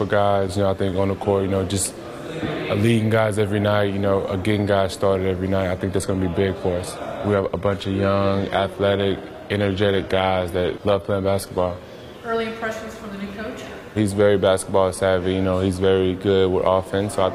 guys. You know, I think on the court, you know, just leading guys every night, you know, getting guys started every night. I think that's going to be big for us. We have a bunch of young, athletic, energetic guys that love playing basketball. Early impressions from the new coach? He's very basketball savvy. You know, he's very good with offense, so I